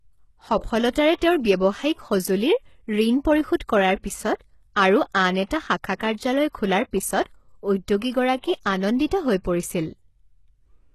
সফলতাৰে তেওঁৰ ব্যৱসায়িক সঁজুলিৰ ঋণ পৰিশোধ কৰাৰ পিছত আৰু আন এটা শাখা কাৰ্যালয় খোলাৰ পিছত উদ্যোগীগৰাকী আনন্দিত হৈ পৰিছিল।